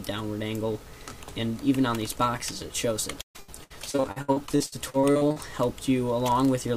downward angle, and even on these boxes it shows it. So I hope this tutorial helped you along with your